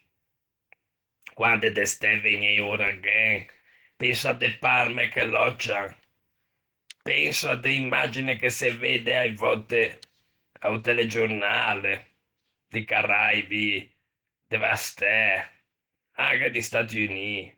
quande de stæ vëgne i uraghen, penso à de palme che lòccian, penso à de imagine che se vedde a-e vòtte a-o telegiornale, di Caraibi devastæ, e anche di Stati Unii,